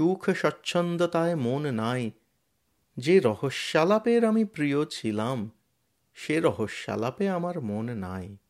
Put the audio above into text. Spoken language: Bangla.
সুখ স্বচ্ছন্দতায় মন নাই যে রহস্যালাপের আমি প্রিয় ছিলাম সে রহস্যালাপে আমার মন নাই